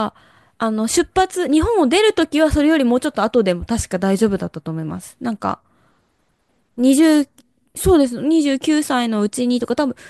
あの、出発、日本を出るときは、それよりもうちょっと後でも確か大丈夫だったと思います。なんか、20、そうです。29歳のうちにとか、多分、